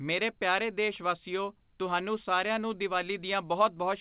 ਮੇਰੇ ਪਿਆਰੇ ਦੇਸ਼ਵਾਸੀਓ, ਤੁਹਾਨੂੰ ਸਾਰਿਆਂ ਨੂੰ ਦੀਵਾਲੀ ਦੀਆਂ ਬਹੁਤ ਬਹੁਤ